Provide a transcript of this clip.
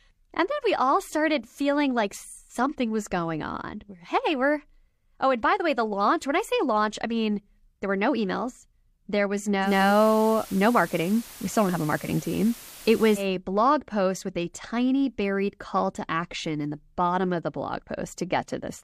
And then we all started feeling like something was going on. hey, we're. Oh, and by the way, the launch. When I say launch, I mean there were no emails there was no no marketing. We still don't have a marketing team. It was a blog post with a tiny buried call to action in the bottom of the blog post to get to this